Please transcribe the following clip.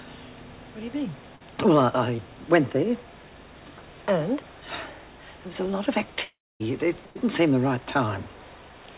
What do you mean? Well, I, I went there. And? There was a lot of activity. It, it didn't seem the right time.